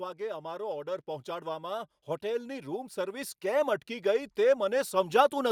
વાગ્યે અમારો ઓર્ડર પહોંચાડવામાં હોટેલની રૂમ સર્વિસ કેમ અટકી ગઈ, તે મને સમજાતું